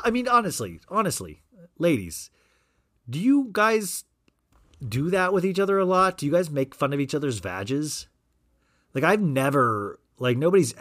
I mean, honestly, honestly, ladies, do you guys do that with each other a lot? Do you guys make fun of each other's badges? Like I've never like nobody's